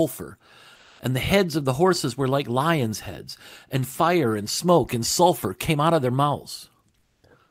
sulfur. And the heads of the horses were like lions' heads, and fire and smoke and sulfur came out of their mouths.